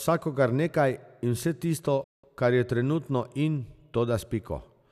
vsakogar nekaj in vse tisto, kar je trenutno in, toda s piko.